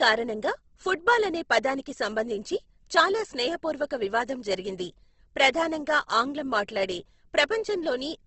కారణంగా, ఫుట్బాల్ అనే పదానికి సంబంధించి చాలా స్నేహపూర్వక వివాదం జరిగింది, ప్రధానంగా ఆంగ్లం మాట్లాడే ప్రపంచంలోని